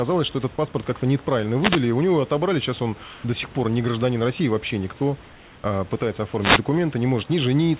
что этот паспорт как-то неправильно выдали, и у него отобрали, сейчас он до сих пор не гражданин России, вообще никто пытается оформить документы, не может ни жениться,